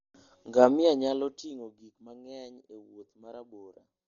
Ngamia nyalo ting'o gik mang'eny e wuoth ma rabora.